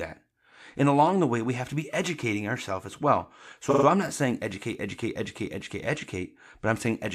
that. And along the way, we have to be educating ourselves as well. So I'm not saying educate, educate, educate, educate, educate, but I'm saying